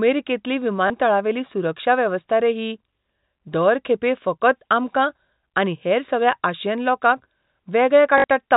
अमेरिकेंतली विमानतळावेली सुरक्षा वेवस्था रे ही. दर खेपे फकत आमकां आनी हेर सगळ्या आशियन लोकांक वेगळे काडटात